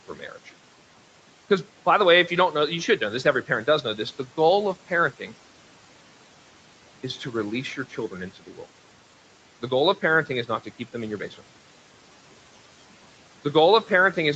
for marriage? Because by the way, if you don't know, you should know this. Every parent does know this. The goal of parenting is to release your children into the world. The goal of parenting is not to keep them in your basement. The goal of parenting is